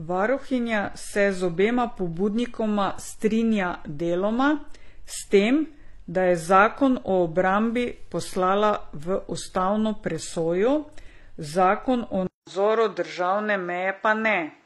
Varuhinja se z obema pobudnikoma strinja deloma, s tem, da je zakon o obrambi poslala v ustavno presojo, zakon o nadzoru državne meje pa ne.